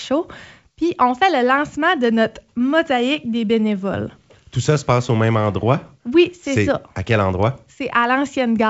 chauds. Puis, on fait le lancement de notre mosaïque des bénévoles. Tout ça se passe au même endroit? Oui, c'est ça. À quel endroit? C'est à l'ancienne